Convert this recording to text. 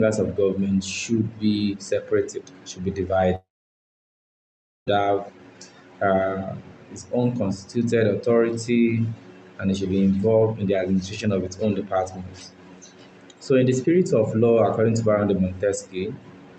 hangers of government should be separated should be divided have uh, its own constituted authority and it should be involved in the administration of its own departments. So, in the spirit of law, according to Baron de Montesquieu,